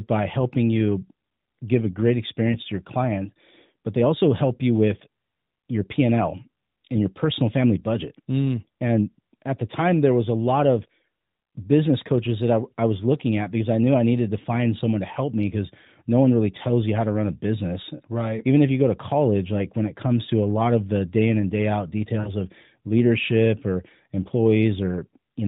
it by helping you give a great experience to your client, but they also help you with your P&L and your personal family budget. Mm. And at the time there was a lot of business coaches that I, I, was looking at because I knew I needed to find someone to help me because no one really tells you how to run a business. Right. Even if you go to college, like when it comes to a lot of the day in and day out details of leadership or employees or, you